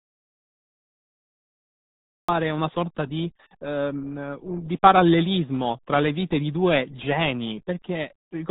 fare una sorta di, ehm, di parallelismo tra le vite di due geni? Perché